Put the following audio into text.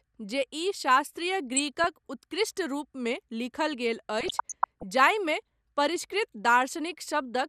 जे ई शास्त्रीय ग्रीकक उत्कृष्ट रूपमे लिखल गेल अछि जाहिमे परिष्कृत दार्शनिक शब्दक